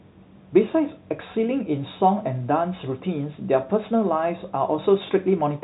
besides excelling in song and dance routines their personal lives are also strictly monitored